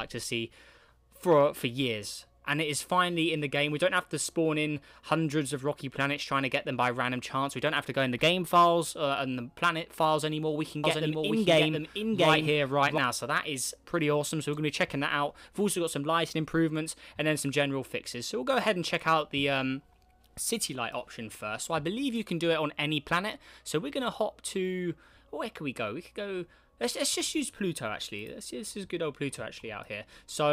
like to see for for years. And it is finally in the game. We don't have to spawn in hundreds of rocky planets trying to get them by random chance. We don't have to go in the game files uh, and the planet files anymore. We can get them in-game right here, right now. So that is pretty awesome. So we're going to be checking that out. We've also got some lighting improvements and then some general fixes. So we'll go ahead and check out the... Um, city light option first. So I believe you can do it on any planet. So we're going to hop to, where can we go? We could go, let's, let's just use Pluto actually. Let's, this is good old Pluto actually out here. So